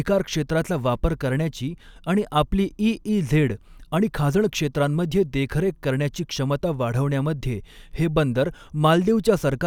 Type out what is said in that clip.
अधिकारक्षेत्राचा वापर करण्याची आणि आपली ईईझे़ड आणि खाजण क्षेत्रांमध्ये देखरेख करण्याची क्षमता वाढवण्यामध्ये हे बंदर मालदीवच्या सरकारला